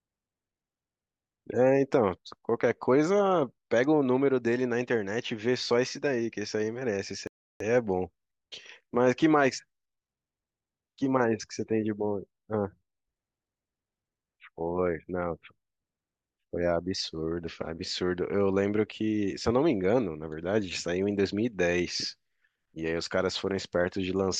É, então, qualquer coisa, pega o número dele na internet e vê só esse daí, que esse aí merece, esse aí é bom. Mas que mais? Que mais que você tem de bom? Ah, foi, não. Foi absurdo, foi absurdo. Eu lembro que, se eu não me engano, na verdade, saiu em 2010. E dez. E aí os caras foram espertos de lançar